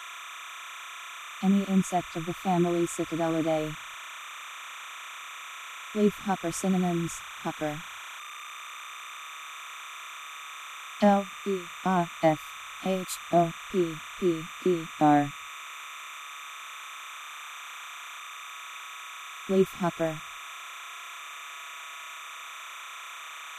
Any insect of the family Cicadellidae Leafhopper synonyms, hopper L E A F H O P P E R Leafhopper